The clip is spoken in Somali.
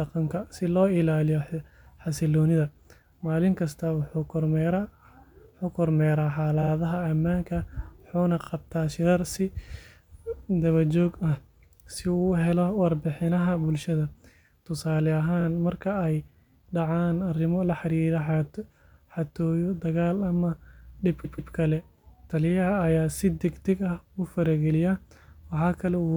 si loo ilaaliya xasiloonida. Maalin kasta wuxuu kormeraa xaladaha amaanka wuxuuna qabtaa si harsi dawajooh aah si uu uhelo war bixinaha bulshada. Tusaale ahaan marka aay dacaan arimo laxariiro xatooyo, digaal ama dib kale taliyaha ayaa si dagdag ah ufara giliyaa, waxaa kale uu